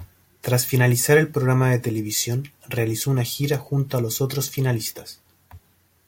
Tras finalizar el programa de televisión realizó una gira junto a los otros finalistas.